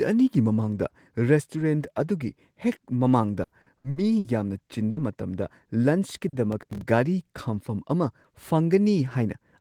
꯲ꯒꯤ ꯃꯃꯥꯡꯗ ꯔꯦꯁꯇꯨꯔꯦꯟꯠ ꯑꯗꯨꯒꯤ ꯍꯦꯛ ꯃꯃꯥꯡꯗ ꯃꯤ ꯌꯥꯝꯅ ꯆꯤꯟꯕ ꯃꯇꯝꯗ ꯂꯟꯆꯀꯤꯗꯃꯛ ꯒꯥꯔꯤ ꯈꯥꯝꯐꯝ ꯑꯃ ꯐꯪꯒꯅꯤ ꯍꯥꯏꯅ